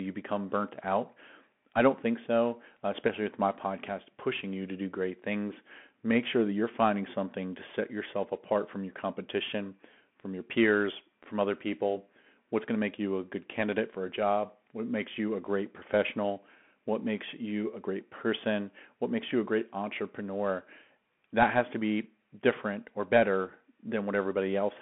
you become burnt out? I don't think so, uh, especially with my podcast pushing you to do great things. Make sure that you're finding something to set yourself apart from your competition, from your peers, from other people what's going to make you a good candidate for a job, what makes you a great professional, what makes you a great person, what makes you a great entrepreneur. That has to be different or better than what everybody else